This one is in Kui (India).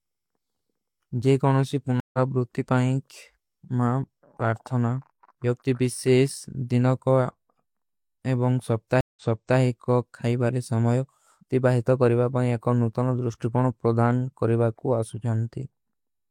ଜେକ ଅନୁଶୀ ପୁନାରା ବ୍ରୁତ୍ତି ପାଇଂଗ। ମା ପାର୍ଥନା ଯୋଗ୍ତି ବିଶେଶ ଦିନା କୋ ଏବଂଗ ସଫ୍ତା ହୀ କୋ ଖାଈବାରେ। ସମଯୋ ତି ବାହିତ କରିଵା ପାଇଂଗ ଏକ ନୁତନ ଦ୍ରୁଷ୍ଟିପନ ପ୍ରଦାନ କରିଵା। କୁ ଆସୁଜାନତି